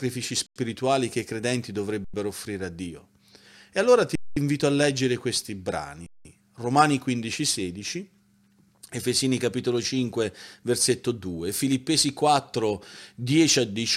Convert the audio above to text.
sacrifici spirituali che i credenti dovrebbero offrire a Dio. E allora ti invito a leggere questi brani, Romani 15-16, Efesini capitolo 5 versetto 2, Filippesi 4 10 a